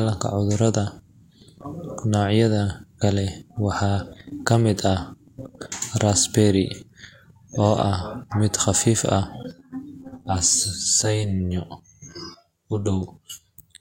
dagaallanka cudurrada. Noocyada kale waxaa ka mid ah raspberries oo ah mid khafiif ah, casaanyo u dhow,